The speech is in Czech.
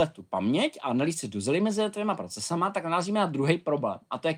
tu paměť a nalít si dozely mezi dvěma procesama, tak narazíme na druhý problém, a to je